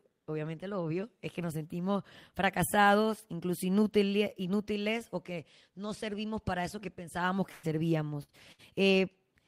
obviamente lo obvio, es que nos sentimos fracasados, incluso inútiles, inútiles o que no servimos para eso que pensábamos que servíamos. Eh,